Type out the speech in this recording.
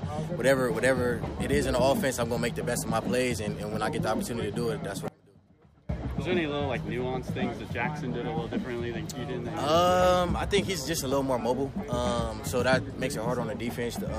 whatever whatever it is in the offense, I'm gonna make the best of my plays, and, and when I get the opportunity to do it, that's what I'm gonna do there any little like nuanced things that Jaxson did a little differently than you did? Um, I think he's just a little more mobile. Um, so that makes it hard on the defense. To,